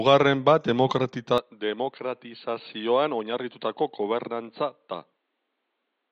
laugarren bat demokratizazioan oinarritutako gobernantza da.